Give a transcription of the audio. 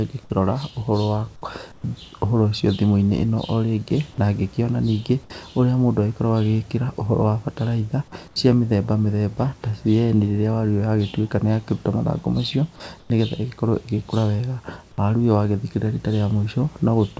ngĩkĩrora ũhoro ũcio thimũ-inĩ ĩno o rĩngĩ na ngĩkĩona ningĩ ũrĩa mũndũ agĩkoragwo agĩgĩkĩra ũhoro wa bataraitha cia mĩthemba mĩthemba ta CAN rĩrĩa yagĩtuĩka nĩ yakĩruta mathangũ macio, nĩgetha ĩgĩkorwo ĩgĩkũra wega, na waru ĩyo wagĩthikĩrĩra rita rĩa mũico, no gũtuĩka